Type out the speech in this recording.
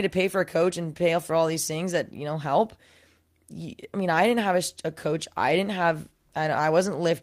to pay for a coach and pay for all these things that you know help. You, I mean, I didn't have a, a coach. I didn't have. I, I wasn't lifting.